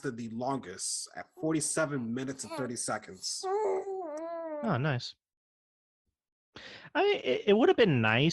the longest at 47 minutes and 30 seconds. Oh, nice. I mean, it, it would have been nice